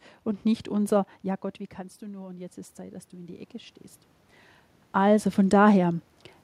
und nicht unser ja Gott, wie kannst du nur und jetzt ist Zeit, dass du in die Ecke stehst. Also von daher